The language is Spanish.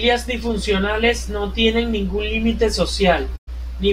disfuncionales no tienen ningún límite social, ni